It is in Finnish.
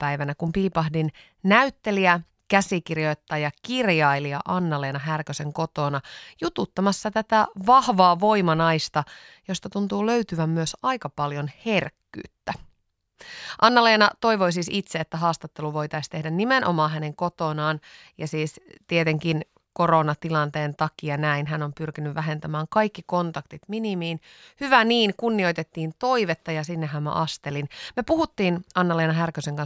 päivänä, kun piipahdin näyttelijä, käsikirjoittaja, kirjailija Anna-Leena Härkösen kotona jututtamassa tätä vahvaa voimanaista, josta tuntuu löytyvän myös aika paljon herkkyyttä. Anna-Leena toivoi siis itse, että haastattelu voitaisiin tehdä nimenomaan hänen kotonaan ja siis tietenkin koronatilanteen takia näin. Hän on pyrkinyt vähentämään kaikki kontaktit minimiin. Hyvä niin, kunnioitettiin toivetta ja sinnehän mä astelin. Me puhuttiin Anna-Leena Härkösen